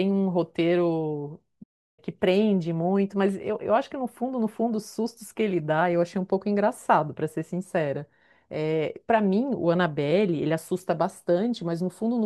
um roteiro que prende muito, mas eu, eu acho que no fundo, no fundo, os sustos que ele dá, eu achei um pouco engraçado, pra ser sincera. É, para mim, o Annabelle, ele assusta bastante, mas no fundo, no